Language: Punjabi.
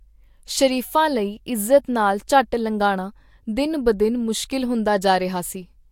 ਸ਼ਰੀਫਾਂ ਲਈ ਇਜ਼ਤ ਨਾਲ ਝੱਟ ਲੰਘਾਣਾ ਦਿਨ-ਬਦਿਨ ਮੁਸ਼ਕਿਲ ਹੁੰਦਾ ਜਾ ਰਿਹਾ ਸੀ.